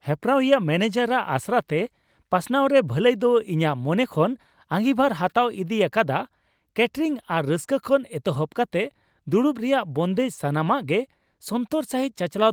ᱦᱮᱯᱨᱟᱣᱤᱭᱟᱹ ᱢᱮᱹᱱᱮᱡᱟᱨᱟᱜ ᱚᱥᱟᱨᱛᱮ ᱯᱟᱥᱱᱟᱣ ᱨᱮ ᱵᱷᱟᱹᱞᱟᱹᱭ ᱫᱚ ᱤᱧᱟᱹᱜ ᱢᱚᱱᱮ ᱠᱷᱚᱱ ᱟᱺᱜᱤᱵᱷᱟᱨ ᱦᱟᱛᱟᱣ ᱤᱫᱤ ᱟᱠᱟᱫᱟ ᱠᱮᱹᱴᱟᱨᱤᱝ ᱟᱨ ᱨᱟᱹᱥᱠᱟᱹ ᱠᱷᱚᱱ ᱮᱛᱚᱦᱚᱵ ᱠᱟᱛᱮ ᱫᱩᱲᱩᱵ ᱨᱮᱭᱟᱜ ᱵᱚᱱᱫᱮᱡ ; ᱥᱟᱱᱟᱢᱟᱜ ᱜᱮ ᱥᱚᱱᱛᱚᱨ ᱥᱟᱹᱦᱤᱡ ᱪᱟᱪᱟᱞᱟᱣ